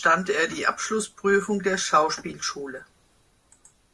bestand er die Abschlussprüfung der Schauspielschule.